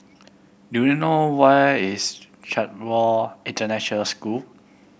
do you know where is Chatsworth International School